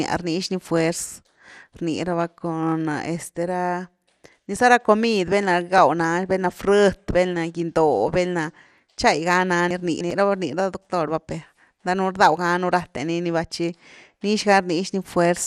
cuñah rnix ni fuerz rni raba cun este ra, niza ra comid velna gaw nax, velna frït, velna giny-doh, velna tchay ga nani rni raba, rni ra doctor va per danunu rdaw ganu rathe niniva tchi nix ga rnix ni fuerz